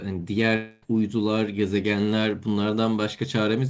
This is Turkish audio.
hani diğer uydular, gezegenler bunlardan başka çaremiz